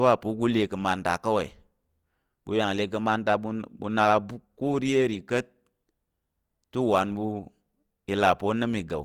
pu ga le ka manta kawai. mu yan ka le ka manta manta te mu nan a book, ku u ri iyamri kat te wan mu te wan mu